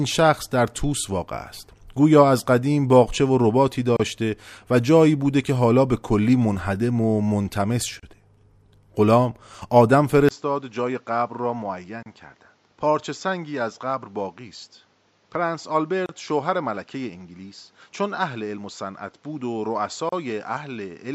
شخص در توس واقع است گویا از قدیم باغچه و رباتی داشته و جایی بوده که حالا به کلی منهدم و منتمس شده غلام آدم فرستاد جای قبر را معین کردند پارچه سنگی از قبر باقی است پرنس آلبرت شوهر ملکه انگلیس چون اهل علم و صنعت بود و رؤسای اهل علم